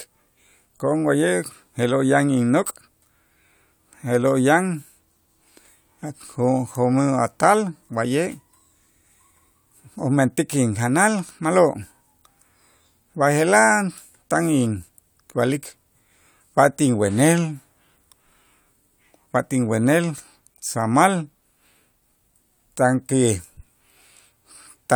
ko'on wa'ye' je'lo' yan innok' je'lo' yan jo'-jo'mij atal wa'ye' umentik injanal ma'lo', b'aje'laj tan inwa'lik pat inwenel pat inwenel samal tan ki